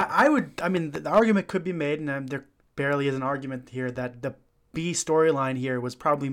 I, I would I mean the, the, argument could be made, and I'm, there barely is an argument here that the B storyline here was probably